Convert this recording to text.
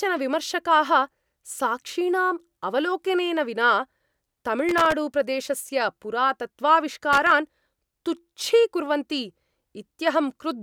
विमर्शकाः साक्षीणाम्‌ अवलोकनेन विना तमिळनाडुप्रदेशस्य पुरातत्त्वाविष्कारान् तुच्छीकुर्वन्ति इति अहं